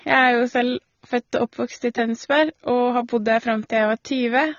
Jeg er jo selv født og oppvokst i Tønsberg og har bodd der fram til jeg var tyve.